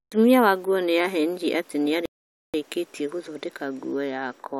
Mũtumi wa nguo nĩ aheenirie atĩ nĩ arĩkĩtie gũthondeka nguo yakwa